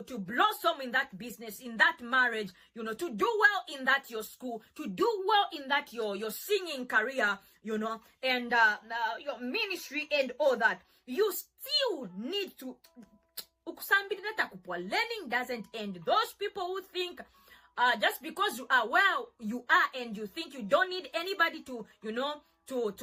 to blossom in that business, in that marriage, you know, to do well in that your school, to do well in that your, your singing career, you know, and uh, uh, your ministry and all that. You still need to learning doesn't end those people who think uh, just because you are well you are and you think you don't need anybody to you know to to